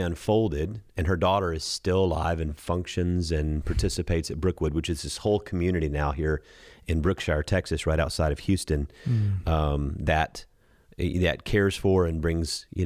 unfolded, and her daughter is still alive and functions and participates at Brookwood, which is this whole community now here in Brookshire, Texas, right outside of Houston, mm. um, that eh, that cares for and brings you